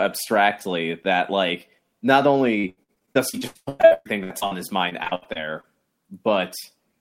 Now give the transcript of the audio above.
abstractly that, like, not only does he just put everything that's on his mind out there, but